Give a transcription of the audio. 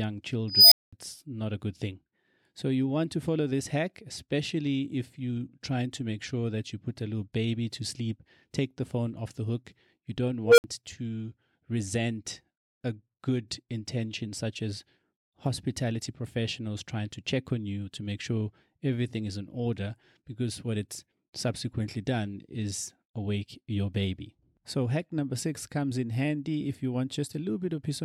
young children, that's not a good thing. So you want to follow this hack, especially if you're trying to make sure that you put a little baby to sleep, take the phone off the hook. You don't want to resent a good intention, such as hospitality professionals trying to check on you to make sure everything is in order, because what it's subsequently done is awake your baby. So hack number six comes in handy if you want just a little bit of peace